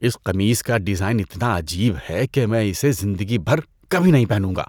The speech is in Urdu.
اس قمیص کا ڈیزائن اتنا عجیب ہے کہ میں اسے زندگی بھر کبھی نہیں پہنوں گا۔